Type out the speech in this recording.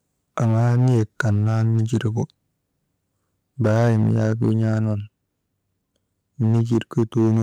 aŋaa niyek kan naa nijiregu bahaayim yak win̰aanun, nijirkutuunu